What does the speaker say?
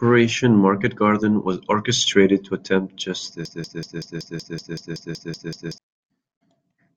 Operation Market Garden was orchestrated to attempt just